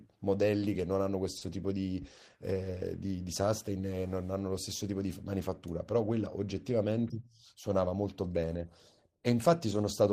modelli che non hanno questo tipo di, eh, di, di sustain e non hanno lo stesso tipo di f- manifattura, però quella oggettivamente suonava molto bene. E infatti sono stato